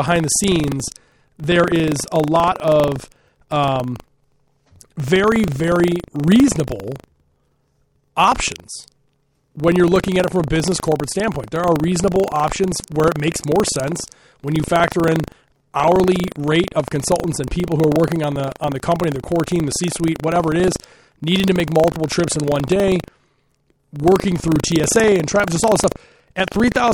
behind the scenes there is a lot of um, very very reasonable options when you're looking at it from a business corporate standpoint. There are reasonable options where it makes more sense when you factor in hourly rate of consultants and people who are working on the on the company, the core team, the C-suite, whatever it is, needing to make multiple trips in one day, working through TSA and traffic, just all this stuff. At three thousand